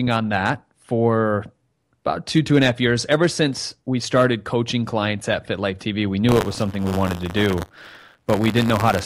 on that for about two, two and a half years. Ever since we started coaching clients at FitLife TV, we knew it was something we wanted to do, but we didn't know how to